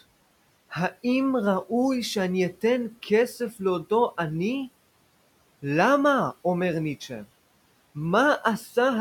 האם ראוי שאני אתן כסף לאותו אני? למה? אומר ניטשה. מה עשה